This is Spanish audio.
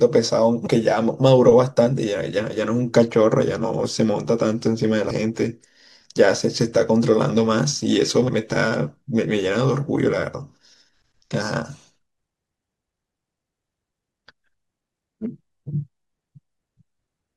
pesado, aunque ya ma- maduró bastante, ya, ya, ya no es un cachorro, ya no se monta tanto encima de la gente, ya se, se está controlando más y eso me, me está, me, me llena de orgullo, la verdad. Ajá.